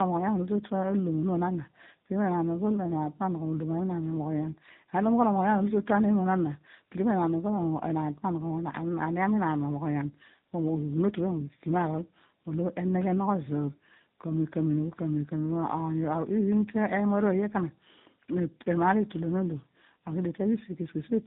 omoghonyan olo totu olom onuma na na, peleghi me enaan aghol enaan tue ma nogho molom ami nami moghonyan oh, ana ughol omoghonyan olo ta ani onuma nana, peleghi meenaan, eghunotu oba ekima arol eneghe enogho zoor zoor la amen kame n even teema arooy ekona enaan tue ma digh manogho